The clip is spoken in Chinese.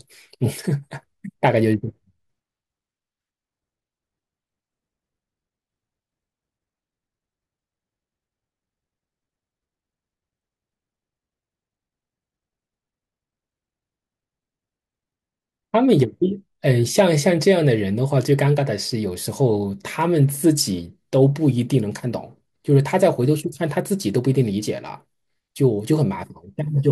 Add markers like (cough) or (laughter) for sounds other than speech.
(laughs) 大概就是这样他们有一，嗯，像像这样的人的话，最尴尬的是有时候他们自己都不一定能看懂，就是他再回头去看，他自己都不一定理解了，就就很麻烦，这样就